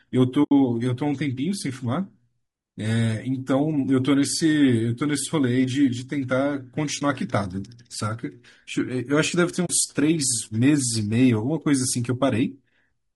eu tô, eu tô há um tempinho sem fumar, é, então eu tô nesse, eu tô nesse rolê aí de, de tentar continuar quitado, saca? Acho- Eu acho que deve ter uns três meses e meio, alguma coisa assim que eu parei.